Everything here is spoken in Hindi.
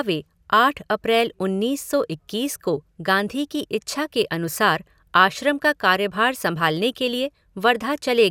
भावे आठ अप्रैल उन्नीस सौ इक्कीस को गांधी की इच्छा के अनुसार आश्रम का कार्यभार संभालने के लिए वर्धा चले